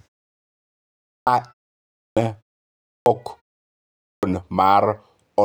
mae mok mar